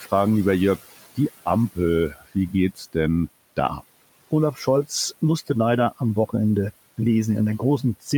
fragen, lieber Jörg, die Ampel, wie geht's denn da? Olaf Scholz musste leider am Wochenende lesen in der großen